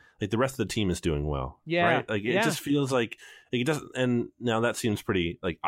Like the rest of the team is doing well. Yeah. Right. Like it yeah. just feels like, like, it doesn't. And now that seems pretty like